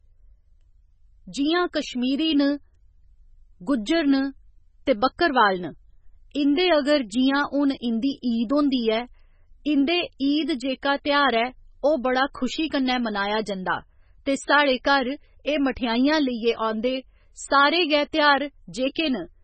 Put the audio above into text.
जि'यां कश्मीरी न गुज्जर न ते बक्करबाल न इं'दे अगर जि'यां हुन इं'दी ईद होंदी ऐ इं'दे ईद जेह्का ध्यार ऐ ओह्‌ बड़ा खुशी कन्नै मनाया जंदा ते साढ़े घर एह् मठैइयां लेइयै औंदे सारे गै ध्यार जेह्‌के न